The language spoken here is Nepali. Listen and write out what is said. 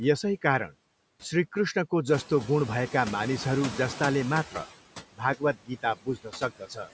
यसै कारण श्रीकृष्णको जस्तो गुण भएका मानिसहरू जस्ताले मात्र भागवत् गीता बुझ्न सक्दछ।